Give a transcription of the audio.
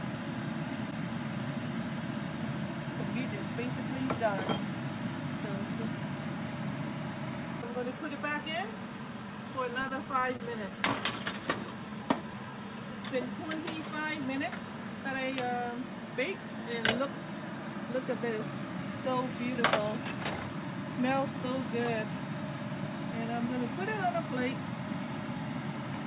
basically done. So just, I'm going to put it back in for another five minutes. It's been 25 minutes that I um, baked and looks, look at this, so beautiful. Smells so good. And I'm going to put it on a plate